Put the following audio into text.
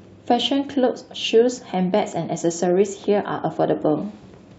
fashion clothes shoes handbags and accessories here are affordable